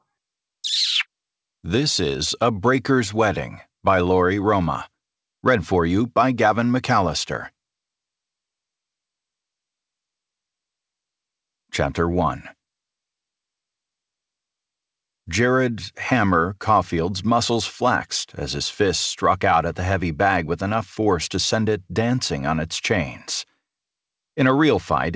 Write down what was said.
This is A Breaker's Wedding by Laurie Roma. Read for you by Gavin McAllister. Chapter 1 Jared Hammer Caulfield's muscles flexed as his fist struck out at the heavy bag with enough force to send it dancing on its chains. In a real fight,